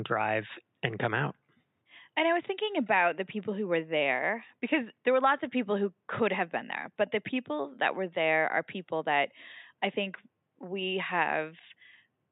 drive and come out. And I was thinking about the people who were there because there were lots of people who could have been there, but the people that were there are people that I think we have